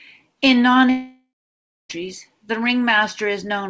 In non-English countries the ring master is known